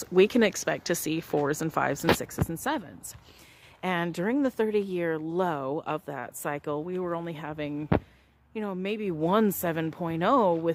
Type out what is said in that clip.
we can expect to see fours and fives and sixes and sevens. And during the 30 year low of that cycle, we were only having, you know, maybe one 7.0